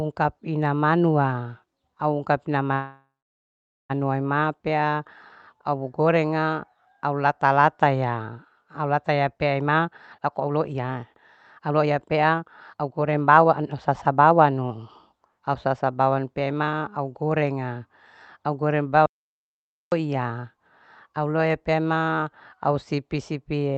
uangkap manua au ungkap manua peaa au gorenga au lata. lataya au lateya pea ima auko ilo iya au loiya pea au goreng bawang sasa bawano au sosa bawan pe ma au gorenga au goreng bawan loiya au loe pe ema au sipi. sipie